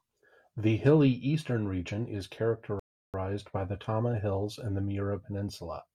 The hilly eastern region is characterized by the Tama Hills and Miura Peninsula.